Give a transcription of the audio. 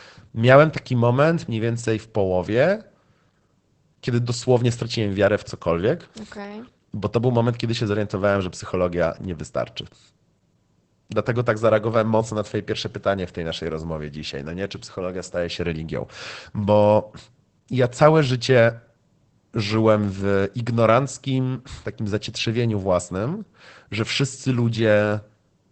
Miałem taki moment mniej więcej w połowie, kiedy dosłownie straciłem wiarę w cokolwiek. Okay. Bo to był moment, kiedy się zorientowałem, że psychologia nie wystarczy. Dlatego tak zareagowałem mocno na Twoje pierwsze pytanie w tej naszej rozmowie dzisiaj. No nie, czy psychologia staje się religią? Bo ja całe życie żyłem w ignoranckim takim zacietrzewieniu własnym, że wszyscy ludzie